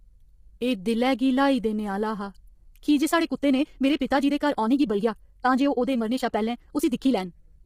एह् दिलै गी ल्हाई देने आह्‌ला हा की जे साढ़े कुत्ते ने मेरे पिता जी दे घर औने गी बलगेआ तां जे ओह् ओह्दे मरने शा पैह्लें उस्सी दिक्खी लैन।